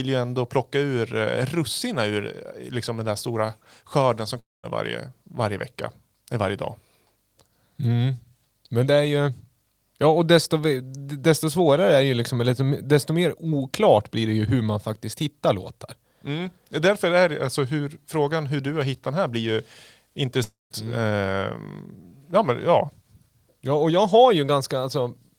ju ändå plocka ur russina ur liksom den där stora skörden som varje, varje vecka, varje dag. Mm. Men det är ju Ja, och desto, desto svårare är ju liksom, eller liksom, desto mer oklart blir det ju hur man faktiskt hittar låtar. Mm. Därför är alltså hur, frågan hur du har hittat den här blir ju intressant. Mm. Ehm, ja, men ja. Ja, och jag har ju ganska, alltså,